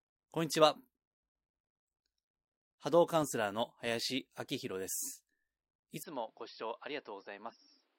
こんにちは。波動カウンセラーの林明宏です。いつもご視聴ありがとうございます。